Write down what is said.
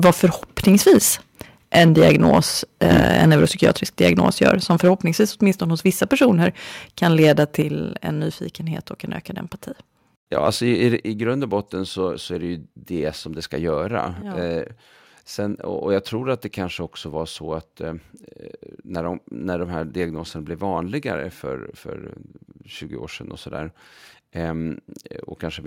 vad förhoppningsvis en diagnos, eh, mm. en neuropsykiatrisk diagnos gör, som förhoppningsvis åtminstone hos vissa personer kan leda till en nyfikenhet och en ökad empati. Ja, alltså i, i grund och botten så, så är det ju det som det ska göra. Ja. Eh, Sen, och jag tror att det kanske också var så att eh, när, de, när de här diagnoserna blev vanligare för, för 20 år sedan och sådär, eh, och kanske